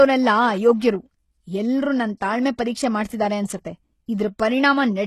ಮಾಡೋರೆಲ್ಲ ಅಯೋಗ್ಯರು, ಎಲ್ರು ನನ್‌ ತಾಳ್ಮೆ ಪರೀಕ್ಷೆ ಮಾಡ್ತಿದಾರೆ ಅನ್ಸತ್ತೆ, ಇದ್ರ್‌ ಪರಿಣಾಮ